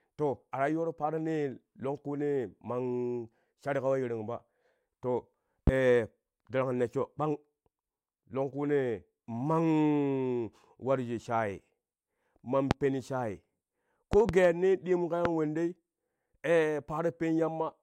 to ato yooro paaronee longkunee man shari ka we yarang ba to darang nessho kpang longkunee man war shik shaai man pen shaai ko geyannee ɗiyomu kama ye wendei paaro pen yamma